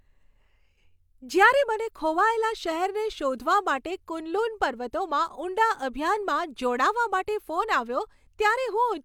જ્યારે મને ખોવાયેલા શહેરને શોધવા માટે કુન લુન પર્વતોમાં ઊંડા અભિયાનમાં જોડાવા માટે ફોન આવ્યો ત્યારે હું